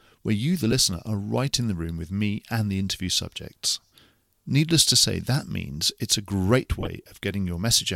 where you, the listener, are right in the room with me and the interview subjects. Needless to say, that means it's a great way of getting your message